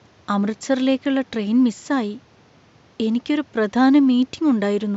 അമൃത്സറിലേക്കുള്ള train മിസ്സായി. എനിക്ക് ഒരു പ്രധാന മീറ്റിംഗ് ഉണ്ടായിരുന്നു.